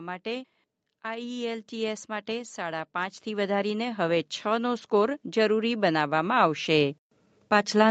માટે આઈઈએલટીએસ માટે સાડા પાંચથી વધારીને હવે છનો સ્કોર જરૂરી બનાવવામાં આવશે પાછલા